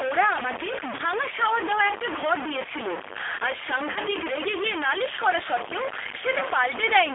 ওরা আমাকে ভাঙা শাওয়ার দেওয়া একটা ঘর দিয়েছিল আর সাংঘাতিক রেগে গিয়ে নালিশ করা সত্ত্বেও সেটা পাল্টে দেয়নি।